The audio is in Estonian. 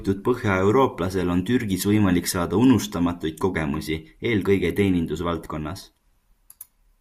põhjaeurooplasel on Türgis võimalik saada unustamatuid kogemusi, eelkõige teenindusvaldkonnas.